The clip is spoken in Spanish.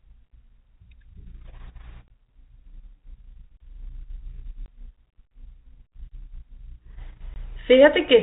Fíjate que